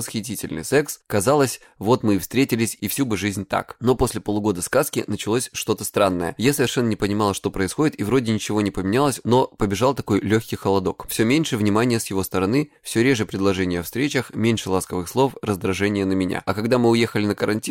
восхитительный секс. Казалось, вот мы и встретились, и всю бы жизнь так. Но после полугода сказки началось что-то странное. Я совершенно не понимала, что происходит, и вроде ничего не поменялось, но побежал такой легкий холодок. Все меньше внимания с его стороны, все реже предложения о встречах, меньше ласковых слов, раздражение на меня. А когда мы уехали на карантин